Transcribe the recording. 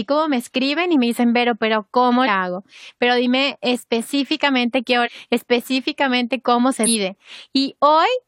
como me escriben y me dicen, Vero, pero ¿cómo hago? Pero dime específicamente qué específicamente cómo se pide. Y hoy